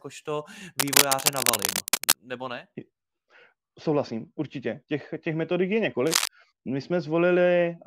jakožto vývojáře navalím. Nebo ne? Souhlasím, určitě. Těch, těch metodik je několik. My jsme zvolili,